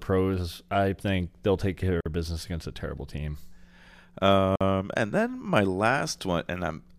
pros. I think they'll take care of business against a terrible team. Um, and then my last one, and I'm